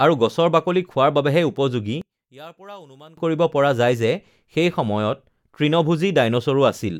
আৰু গছৰ বাকলি খোৱাৰ বাবেহে উপযোগী৷ ইয়াৰপৰা অনুমান কৰিব পৰা যায় যে সেই সময়ত তৃণভোজী ডাইনচৰো আছিল!